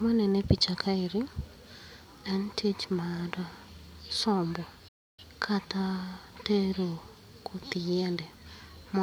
maneno e picha kaeri, en tich mar, sombo kata, tero koth yiende ma